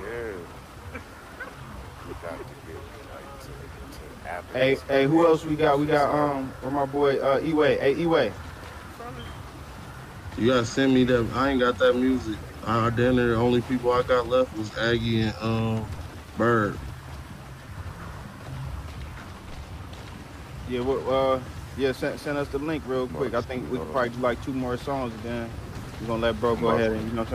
Yeah. Hey, hey, who else we got? We got um, from my boy uh, Eway. Hey, Eway. You gotta send me that. I ain't got that music. I dinner. the only people I got left was Aggie and um, Bird. Yeah, what? Uh, yeah, send, send us the link real quick. I think we could probably do like two more songs, and then we're gonna let bro go ahead and you know what